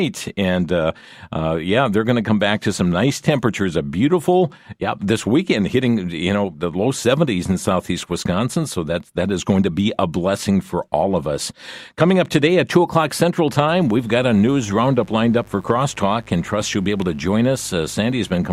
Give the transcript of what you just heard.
and uh, uh, yeah, they're going to come back to some nice temperatures. A beautiful, yeah, this weekend hitting you know the low 70s in southeast Wisconsin, so that that is going to be a blessing for all of us. Coming up today at two o'clock Central Time, we've got a news roundup lined up for Crosstalk, and trust you'll be able to join us. Uh, Sandy's been